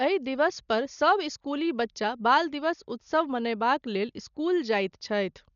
एहि दिवस पर सब इस्कुली बच्चा बाल दिवस उत्सव मनयबाक लेल इस्कुल जाइत छथि।